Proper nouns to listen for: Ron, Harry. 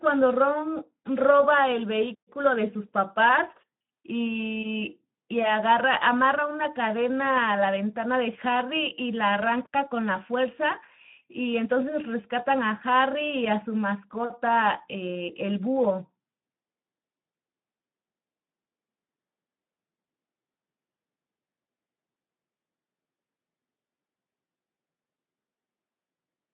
cuando Ron roba el vehículo de sus papás y, y agarra, amarra una cadena a la ventana de Harry y la arranca con la fuerza. Y entonces rescatan a Harry y a su mascota, eh, el búho.